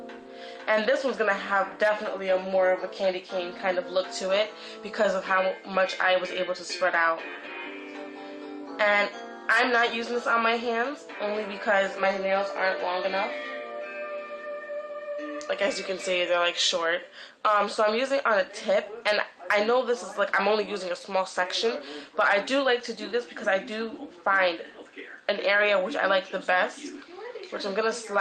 And this one's going to have definitely a more of a candy cane kind of look to it because of how much I was able to spread out. And I'm not using this on my hands only because my nails aren't long enough. Like as you can see, they're like short. Um, so I'm using on a tip, and I know this is like I'm only using a small section, but I do like to do this because I do find an area which I like the best, which I'm gonna slap